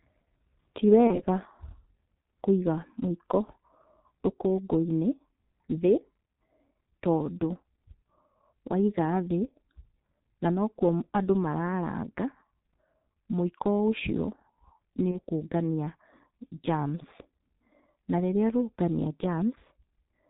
Ti wega kũiga mũiko rũkũngũ-inĩ thĩ, tondũ waiga thĩ na nokuo andũ mararanga mũiko o ũcio nĩũkũngania njams na rĩrĩa ũkũngania germs